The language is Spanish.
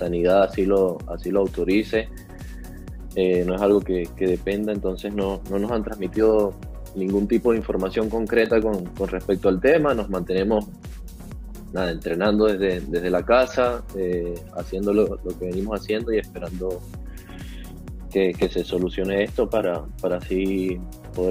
sanidad así lo, así lo autorice. Eh, no es algo que, dependa, entonces no, nos han transmitido ningún tipo de información concreta con, respecto al tema, nos mantenemos nada, entrenando desde, la casa, eh, haciendo lo, que venimos haciendo y esperando que, se solucione esto para, para así poder